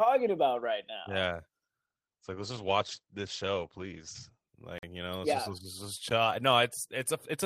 talking about right now. Yeah. It's like let's just watch this show, please. Like, you know, let's yeah. just, let's, let's just chill. No, it's it's a it's a